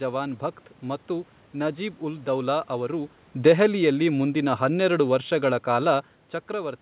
ಜವಾನ್ ಬಖ್ತ್ ಮತ್ತು ನಜೀಬ್ ಉಲ್ ದೌಲಾ ಅವರು ದೆಹಲಿಯಲ್ಲಿ ಮುಂದಿನ ಹನ್ನೆರೆಡು ವರ್ಷಗಳ ಕಾಲ ಚಕ್ರವರ್ತಿಯನ್ನು